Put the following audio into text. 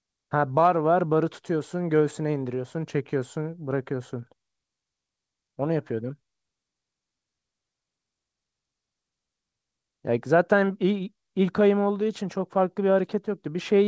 Ha, bar var. Barı tutuyorsun. Göğsüne indiriyorsun. Çekiyorsun. Bırakıyorsun. Onu yapıyordum. Ya zaten i- ilk ayım olduğu için çok farklı bir hareket yoktu. Bir şey